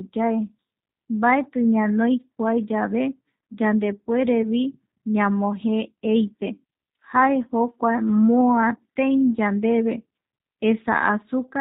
yae, mbaeti ñanoi kua yave yandepuerevi ñamojee ei pe jae jokua moa tei yandeve. esa asuka